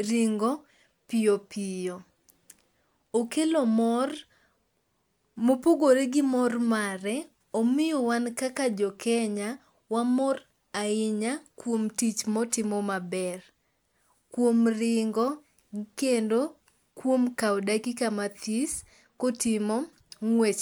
ringo piyo piyo. Okelo mor mopogore gi mor mare, omiyo wan kaka jo Kenya, wamor ahinya kuom tich motimo maber, kuom ringo kendo kuom kawo dakika mathis kotimo ng'wech